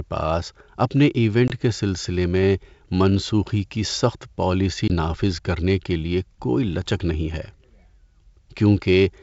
پاس اپنے ایونٹ کے سلسلے میں منسوخی کی سخت پالیسی نافذ کرنے کے لیے کوئی لچک نہیں ہے، کیونکہ